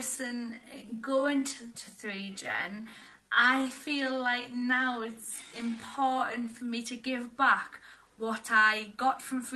person going to, to 3Gen, I feel like now it's important for me to give back what I got from